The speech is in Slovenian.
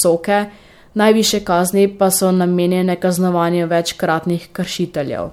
previsoke, najvišje kazni pa so namenjene kaznovanju večkratnih kršiteljev.